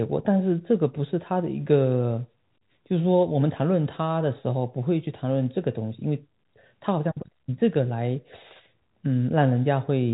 过，但是这个不是他的一个，就是说我们谈论他的时候不会去谈论这个东西，因为他好像不以这个来，嗯，让人家会